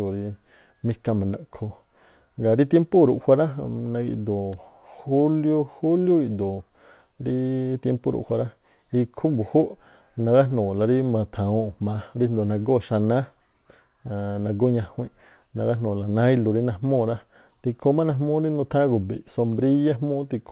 mika ma̱ndaꞌkhoo. Ngaa̱ rí tiémpú ruꞌjua rá, nagi̱ꞌdu̱u̱ júliú, júliú igi̱ꞌdu̱u̱ ríí tiémpú ruꞌjua rá. Ikhú mbu̱júúꞌ nagájnu̱u̱la rí ma̱tha̱wu̱unꞌ jma̱a ríjndo̱o nagóo̱ xanáá aann- nagó-úñajuinꞌ, nagájnu̱u̱la tikhuun má najmúú rí nutháán gu̱bi̱ꞌ sombríyá ejmúú tikhuun,